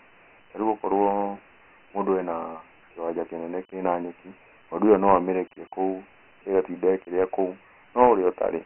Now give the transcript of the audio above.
Rĩũ okoro mũndũ ena kĩwanja kĩnene kĩna nyekĩ ngondũ ĩyo nũ amĩrekĩe koũ ĩgatĩnda ĩkĩrĩa koũ, no ũrĩa ũtarĩ